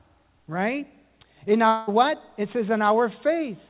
right? In what? It says in our faith